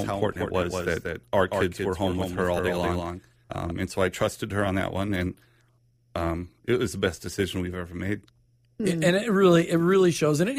how important it was that our kids were home with her all day long. Um, and so I trusted her on that one, and um, it was the best decision we've ever made. Mm. And it really, it really shows. And it